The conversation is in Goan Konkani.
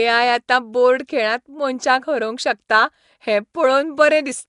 आय. आतां बोर्ड खेळांत मनशांक हरोवंक शकता हें पळोवन बरें दिसता.